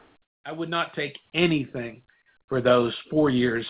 I would not take anything for those four years